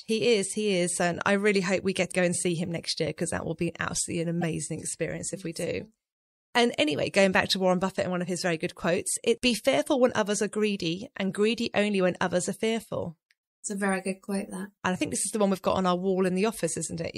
He is, he is. And I really hope we get go and see him next year because that will be absolutely an amazing experience if we do. And anyway, going back to Warren Buffett and one of his very good quotes, it be fearful when others are greedy and greedy only when others are fearful. It's a very good quote, that. And I think this is the one we've got on our wall in the office, isn't it?